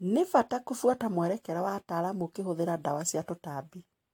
Nĩ bata kũbuata mwerekera wa ataramu ũkĩhũthĩra ndawa cia tũtambi.